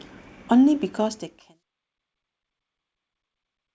only because they cannot pronounce the hurricane